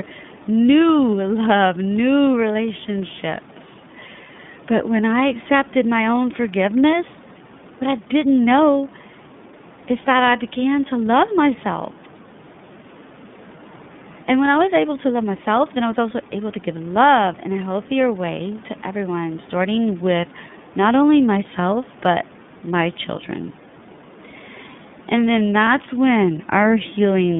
new love, new relationships. But when I accepted my own forgiveness, what I didn't know is that I began to love myself. And when I was able to love myself, then I was also able to give love in a healthier way to everyone, starting with not only myself, but my children. And then that's when our healing